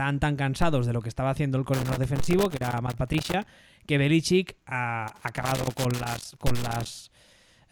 estaban tan cansados de lo que estaba haciendo el coordinador defensivo, que era Matt Patricia, que Belichick ha acabado con las... Con las